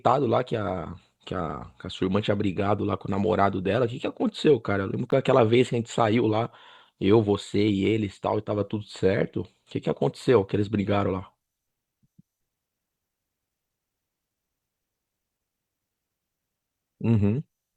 lá que a, que a, que a sua irmã tinha brigado lá com o namorado dela. O que que aconteceu, cara? Eu lembro que aquela vez que a gente saiu lá, eu, você e eles e tal, e tava tudo certo. O que que aconteceu que eles brigaram lá? Uhum.